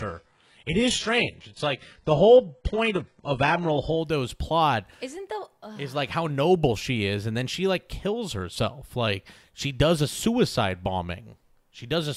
It is strange. It's like the whole point of, of Admiral Holdo's plot isn't the ugh. is like how noble she is, and then she like kills herself. Like she does a suicide bombing. She does a